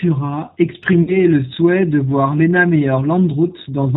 Safura exprimé le souhait de voir Lena Meyer-Landrut dans